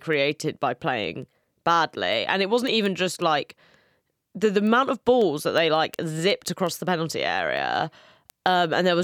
created by playing badly. And it wasn't even just like the, the amount of balls that they like zipped across the penalty area. Um, and there was